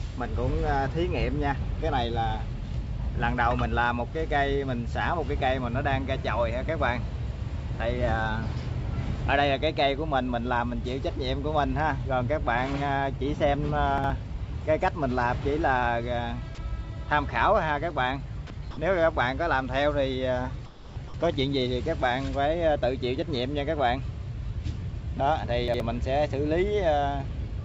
mình cũng thí nghiệm nha cái này là lần đầu mình làm một cái cây mình xả một cái cây mà nó đang ra chồi ha các bạn thì à, ở đây là cái cây của mình mình làm mình chịu trách nhiệm của mình ha còn các bạn à, chỉ xem à, cái cách mình làm chỉ là tham khảo ha các bạn nếu các bạn có làm theo thì có chuyện gì thì các bạn phải tự chịu trách nhiệm nha các bạn đó thì mình sẽ xử lý